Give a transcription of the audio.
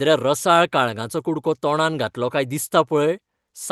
रसाळ काळंगाचो कुडको तोंडांत घातलो काय दिसता पळय,